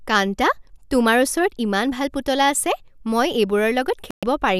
কান্তা, তোমাৰ ওচৰত ইমান ভাল পুতলা আছে। মই এইবোৰৰ লগত খেলিব